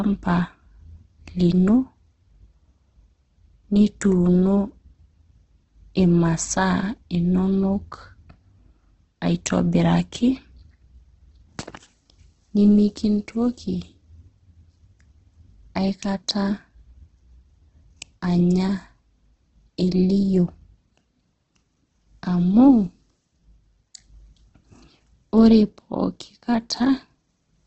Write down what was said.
lino, nituuno imasaa inonok aitobiraki, nimikintoki aikata anya eliyio. Amu, ore pooki kata